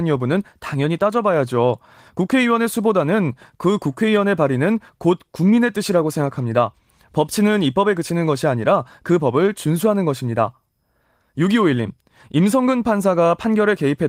여부는 당연히 따져봐야죠. 국회의원의 수보다는 그 국회의원의 발의는 곧 국민의 뜻이라고 생각합니다. 법치는 입법에 그치는 것이 아니라 그 법을 준수하는 것입니다. 6251님, 임성근 판사가 판결에 개입했다고